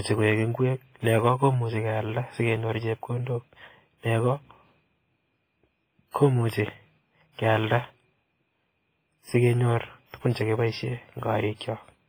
koik ingwek I,imuchi kealda sikenyor chepkondok, nekoo komuchi kealda sikenyor tuguun chekiboishien en korikyok